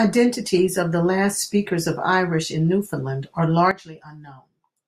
identities of the last speakers of Irish in Newfoundland are largely unknown.